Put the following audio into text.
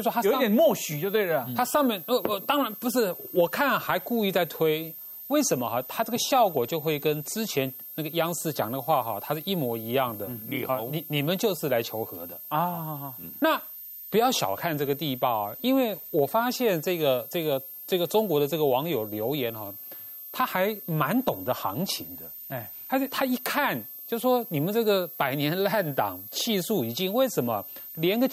以说他有点默许就对了。他上面呃呃，当然不是，我看还故意在推。为什么哈？它这个效果就会跟之前那个央视讲那个话哈，它是一模一样的。你好，你你们就是来求和的啊？那不要小看这个地报啊，因为我发现这个这个这个中国的这个网友留言哈，他还蛮懂得行情的。哎，他他一看就说：“你们这个百年烂党气数已尽，为什么连个